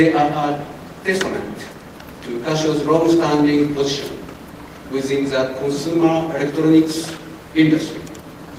they are a testament to Casio's long-standing position within the consumer electronics industry.